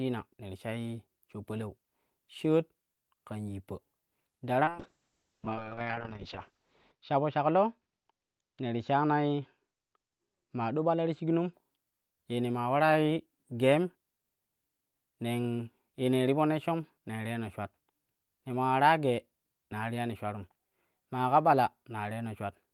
uleshina ne ti shai sho palau, shaat ƙam yippa, darang maa ule uleyaro nen sha. Sha po shaklo ne ti shanai maa do ɓala ti shiknom, ye ne maa ularai geem ne ye ne ti po neshshom nen reeno shwat. Nle maa ulara gee ne ta riyan shulatum maa ka ɓala na reeno shwal